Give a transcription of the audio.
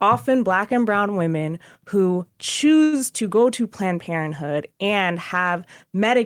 often black and brown women who choose to go to Planned Parenthood and have